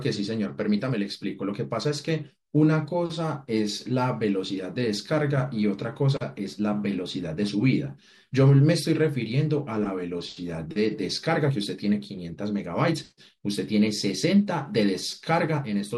que sí, señor. Permítame, le explico. Lo que pasa es que una cosa es la velocidad de descarga y otra cosa es la velocidad de subida. Yo me estoy refiriendo a la velocidad de descarga, que usted tiene 500 megabytes, usted tiene 60 de descarga en estos